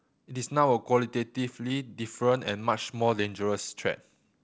it is now a qualitatively different and much more dangerous threat